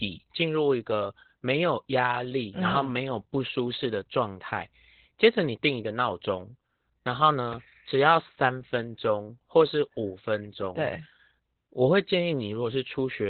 体进入一个没有压力，然后没有不舒适的状态，接着你定一个闹钟，然后呢，只要三分钟或是五分钟。对。我会建议你，如果是初学